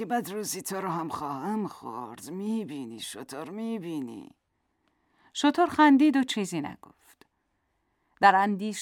آقیبت روزی تو رو هم خواهم خورد میبینی شطور میبینی شطور خندید و چیزی نگفت در اندیشه